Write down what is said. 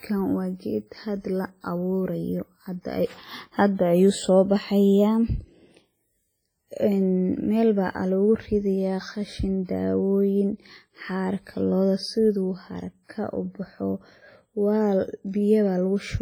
wa ged hada laaburayo, hada ayu sobaxaya een meel aya luguridaya qashin, dawoyin, xarka loda sidu haraka ubaxo biyo aya